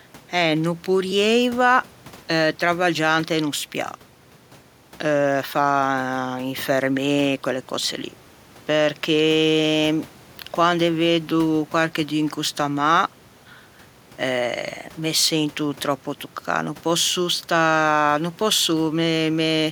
Eh no porrieiva travaggiâ inte un ospiâ, fâ l'infermê, quelle cöse lì perché quande veddo quarchedun ch'o stà mâ eh me sento tròppo toccâ no pòsso stâ no pòsso, me me